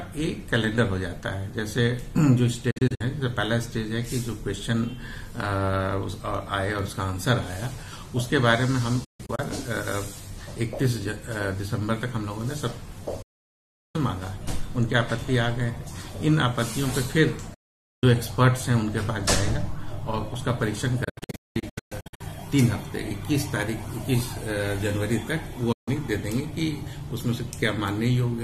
एक कैलेंडर हो जाता है जैसे जो स्टेजेस हैं जैसे पहला स्टेज है कि जो क्वेश्चन आए और उसका आंसर आया उसके बारे में हम एक बार इकतीस दिसंबर तक हम लोगों ने सब मांगा उनके आपत्ति आ गए इन आपत्तियों पर फिर जो एक्सपर्ट्स हैं उनके पास जाएगा और उसका परीक्षण करके करीब तीन हफ्ते इक्कीस तारीख इक्कीस जनवरी तक वो अपनी दे देंगे कि उसमें से क्या मानने योग्य